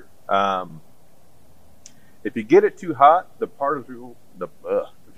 Um, if you get it too hot, the particles. the uh, if